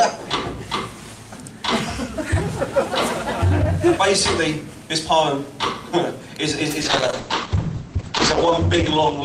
Basically, this poem is, is, is a is a one big long